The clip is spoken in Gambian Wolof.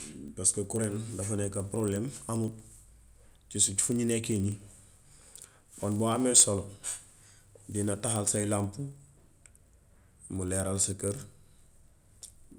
paska koren dafa nekka porolem hamul fi ñu nekkee nii. Kon boo amee solar dina tahaal say làmp, mu leeral sa kër,